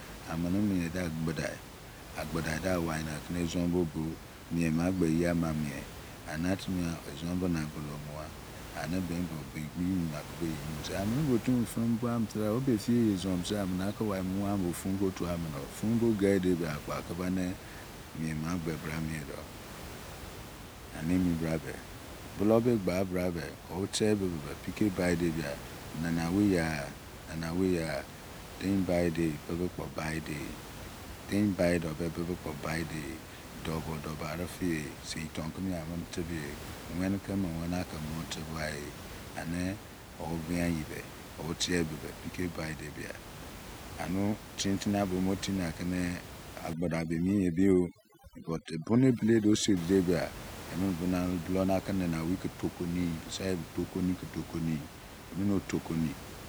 Amene mieda gbudai, gbudai da ke ezon bo bo mie maybe eyiama mie anatimiye ezon be na bulo omugha ane bemibe ge ebieyi mi ni akuboyi be, amene botu mini premobogha mosa obe preyi ezon be kenake uean be pun ko ge doye nbo gei dobia akpo akene mie bra mie do aniemibra be, bulo be egba brabe oyei bebe be pike buidebia nanaowei ya nanaowei ya dein bai do be bebe kpo baide dobo dobo aripie seitokeme ya aminitebeye, wenikeme mo wenigha keme mo tene gha ye, ani owo bianyibe owo tiebebebe pikebai debia ani tunyina be omu tine ake ne agbuda bemiyebiyo but ebunu opine be emu duo seri debia emene budo nake nanaowei toko ni yi, tokoniki tokoniyi,